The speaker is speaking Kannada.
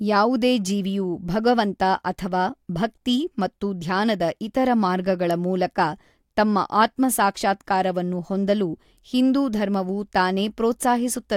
ಯಾವುದೇ ಜೀವಿಯು ಭಗವಂತ ಅಥವಾ ಭಕ್ತಿ ಮತ್ತು ಧ್ಯಾನದ ಇತರ ಮಾರ್ಗಗಳ ಮೂಲಕ ತಮ್ಮ ಆತ್ಮ-ಸಾಕ್ಷಾತ್ಕಾರವನ್ನು ಹೊಂದಲು ಹಿಂದೂ ಧರ್ಮವು ತಾನೇ ಪ್ರೋತ್ಸಾಹಿಸುತ್ತದೆ.